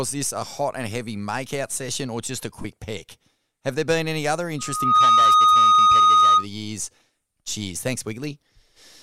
this a hot and heavy makeout session or just a quick peck? Have there been any other interesting combos between competitors over the years? Cheers. Thanks, Wiggly.